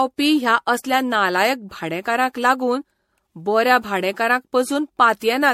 रावपी ह्या असल्या नालायक भाडेकारांक लागून बऱ्या भाडेकारांक पासून पातयेनात